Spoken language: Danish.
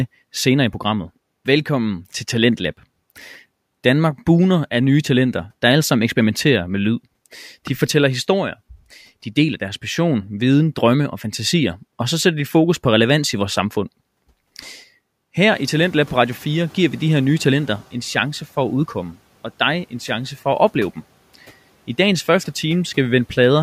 senere i programmet. Velkommen til Talentlab. Danmark buner af nye talenter, der alle sammen eksperimenterer med lyd. De fortæller historier, de deler deres passion, viden, drømme og fantasier, og så sætter de fokus på relevans i vores samfund. Her i Talentlab på Radio 4 giver vi de her nye talenter en chance for at udkomme, og dig en chance for at opleve dem. I dagens første time skal vi vende plader